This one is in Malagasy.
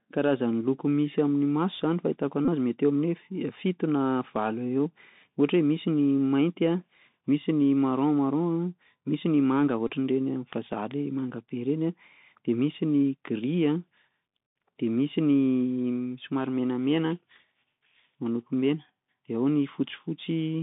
Fanatanjahantena mety eo amin'ny fahefankadiny eo ihany ahakoam'maraina no manao mandeha mandeha tongotra kely na m- mihazakazaka kely am'maraina, isa-maraina. De ao anatin'ny herinandro zay mety intelo isan-kerinandro ahoko no manao fantanjahantena, ankoatr'izay moa mety misy koa ny lalao lalao baolina ohatra de